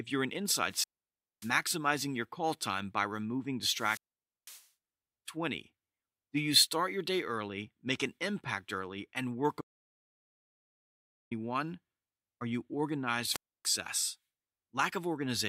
if you're in inside maximizing your call time by removing 20. Do you start your day early, make an impact early, and work 21. Are you organized success? Lack of organization